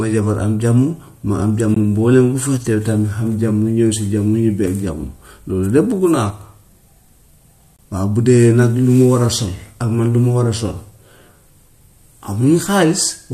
jabar am jàmm, mu àm jàmm mbooleem ñi fay teew tamit xam jàmm, ñëw si jàmm, ñibbi ak jàmm, loolu de bugg naa ko. Waaw bu dee nag lu ñu war a sol ak man lu ma war a sol amuñu xaalis